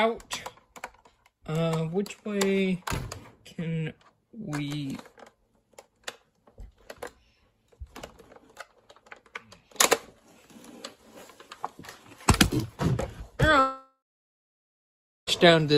out. Uh, which way can we... down